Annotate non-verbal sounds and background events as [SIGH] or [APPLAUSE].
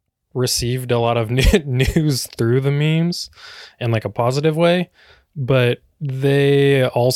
received a lot of [LAUGHS] news through the memes in like a positive way, but they